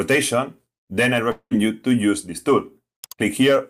rotation, then I recommend you to use this tool. Click here,